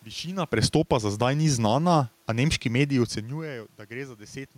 Višina prestopa za zdaj ni znana, a nemški mediji ocenjujejo, da gre za deset